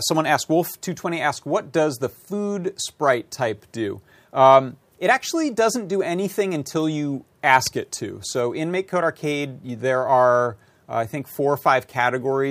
someone asked, Wolf220 asked, what does the food sprite type do? Um, it actually doesn't do anything until you ask it to. So in MakeCode Arcade, there are, uh, I think, four or five categories